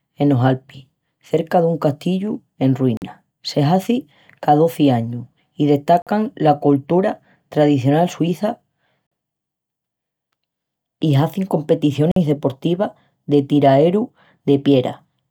enos Alpis, cerca dun castillu en ruinas. Se hazi ca dozi añus i destacan la coltura tradicional suíça i hazin competicionis deportivas de tiraeru de piera,